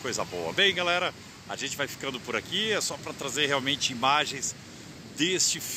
coisa boa. Bem, galera, a gente vai ficando por aqui. É só para trazer realmente imagens deste